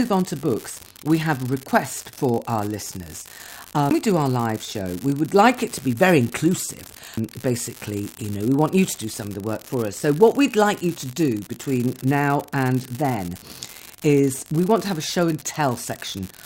move on to books, we have a request for our listeners. Um, we do our live show, we would like it to be very inclusive. basically, you know, we want you to do some of the work for us. So what we'd like you to do between now and then is we want to have a show and tell section